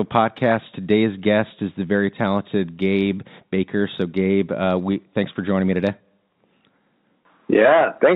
Podcast. Today's guest is the very talented Gabe Baker. So, Gabe, uh, we thanks for joining me today. Yeah, thanks,